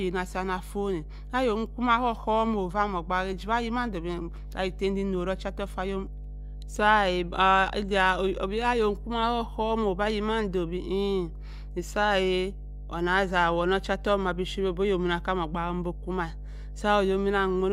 na sa nna affonna ayi nnko ma ko ohohum-o ayi mando-ayi da deen norri ocha ottoku saa obi ayi nnkoma k’ohohm-o obi ayi mando odi eyi saa-a anna za awonbu ocha ottoku madipuyir obi ohokminna obaak mu odo okkuma sa ohok mi